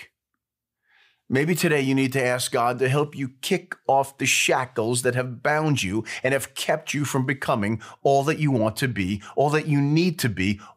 Maybe today you need to ask God to help you kick off the shackles that have bound you and have kept you from becoming all that you want to be, all that you need to be,